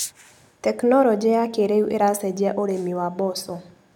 Teknologĩ ya kĩrĩũ ĩracenjia ũrĩmi wa mboco.